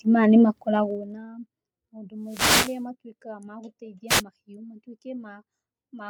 maya nĩ makoragwo na maũndũ maingĩ marĩa matuĩkaga ma gũteithia mahiũ matuĩke ma